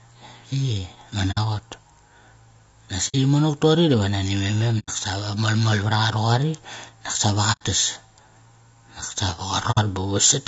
I yi, ngan raqot? Nak sa yi monak toqori dive nani me mem nak sa molmol vra qa roqori, naksa va qa tas. Nak sa va qa ror ba vasat